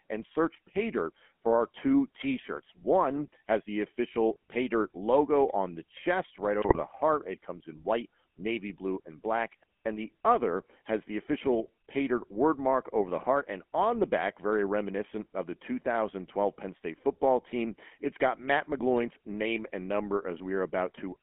and search PayDirt for our two t shirts. One has the official PayDirt logo on the chest, right over the heart. It comes in white, navy blue, and black. And the other has the official patered mark over the heart and on the back, very reminiscent of the 2012 Penn State football team. It's got Matt McGloin's name and number as we are about to